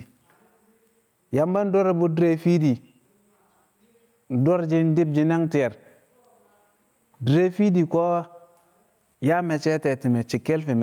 Yamba ndo̱ro̱ bu̱ di̱re̱ fiidi do̱r shi̱ di̱b shi̱ nang ti̱ye̱r di̱re̱ fi̱di̱ ko̱ yaa me̱cce̱ a te̱ti̱me̱ cekkel fi̱m